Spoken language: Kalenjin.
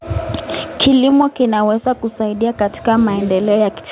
Kilimo kinaweza kusaidia katika maendeleo ya